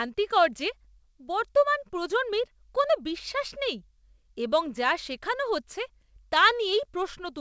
ক্লান্তিকর যে বর্তমান প্রজন্মের কোনও বিশ্বাস নেই এবং যা শেখানো হচ্ছে তা নিয়েই প্রশ্ন